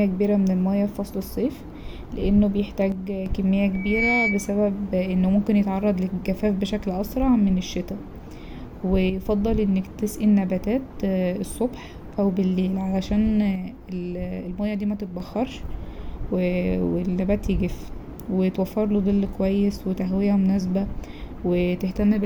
كبيرة من المايه في فصل الصيف لأنه بيحتاج كمية كبيرة بسبب انه ممكن يتعرض للجفاف بشكل اسرع من الشتا ويفضل انك تسقي النباتات الصبح أو بالليل عشان ال- المايه دي ماتتبخرش والنبات يجف وتوفرله ضل كويس وتهوية مناسبة وتهتم